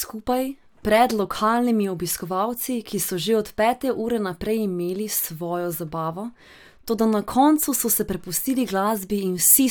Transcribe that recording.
skupaj pred lokalnimi obiskovalci, ki so že od pete ure naprej imeli svojo zabavo, toda na koncu so se prepustili glasbi in vsi